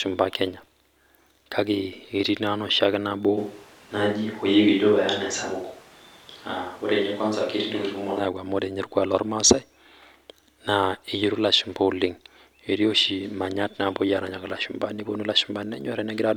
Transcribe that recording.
lashumpa kenya kake ore ketii naa enoshiake nabo naji oyie kijo paye ena esapuk aah ore ninye kwanza ketii ntokikitin kumok nayau amu ore ninye orkwak loo rmasai naa enyorr lashumpa oleng etii oshi manyatt naapuoi aranyaki lashumpa nepuonu lashumpa neyorr lashumpa egira